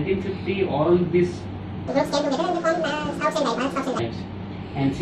1950 all these groups came together and they formed uh, Scouts and Guides, Bharat Scouts and Guides. And